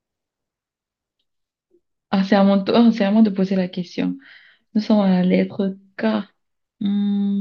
Ah, c'est à mon tour, c'est à moi de poser la question. Nous sommes à la lettre K. Hmm,